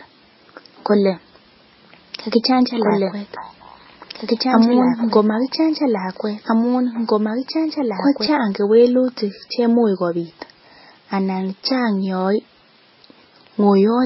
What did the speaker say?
kole kagijanjan lakwet amun komagijanjan lakwet, kochang kewelutik che imuch kobit anan chang ng'oyondit